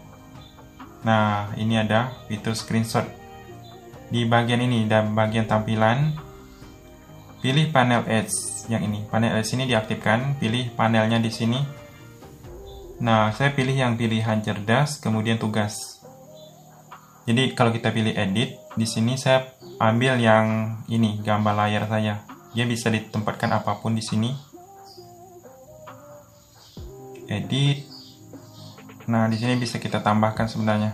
Nah, ini ada fitur screenshot. Di bagian ini, dan bagian tampilan, pilih panel Edge yang ini. Panel Edge ini diaktifkan, pilih panelnya di sini. Nah, saya pilih yang pilihan cerdas, kemudian tugas. Jadi, kalau kita pilih edit, di sini saya ambil yang ini, gambar layar saya. Dia bisa ditempatkan apapun di sini. Edit, Nah, di sini bisa kita tambahkan sebenarnya.